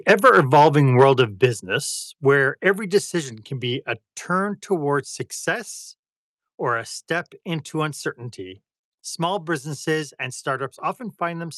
ever evolving world of business, where every decision can be a turn towards success or a step into uncertainty, small businesses and startups often find